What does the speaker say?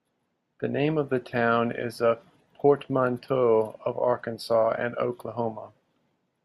The name of the town is a portmanteau of Arkansas and Oklahoma.